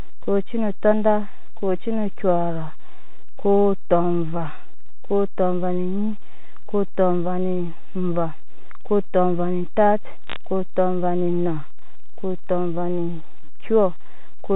koto va ne nyi kotovaneva kotovane ta kotova ne naa kotovnekyɔ